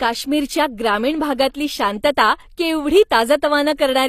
काश्मीरच्या ग्रामीण भागातली शांतता केवढी ताजंतवानं करणारी